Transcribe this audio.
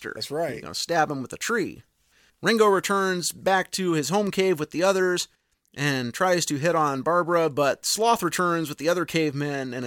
That's right. He's gonna stab him with a tree. Ringo returns back to his home cave with the others and tries to hit on Barbara, but Sloth returns with the other cavemen and